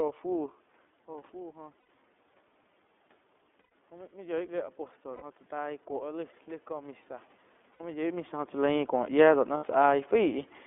oh fu jó main yoi gie apostol jo cha taih cuoh lai-lai misa main yoih misa oh cha lain kuo yiáh do náh tsá ahí faíh